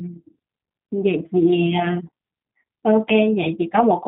Vậy chị, à, ok, vậy chị có một